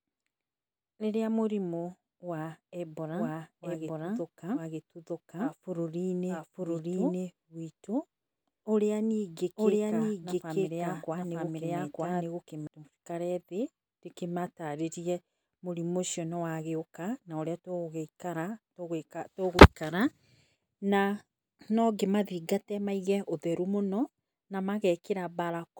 Rĩrĩa mũrimũ wa Ebola wagĩtuthũka bũrũri -inĩ witũ ũrĩa niĩ ingĩgĩka na bamĩrĩ yakwa nĩgũkĩmeta maikare thĩ ngĩmatarĩrĩrie mũrimũ ũcio nĩ wagĩũka na ũrĩa tũgũikara. Nongĩmathingate maige ũtheru mũno na magekĩra mbarakoa